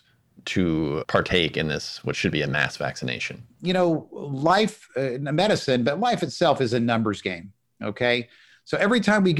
to partake in this, what should be a mass vaccination? You know, life, uh, medicine, but life itself is a numbers game. Okay. So every time we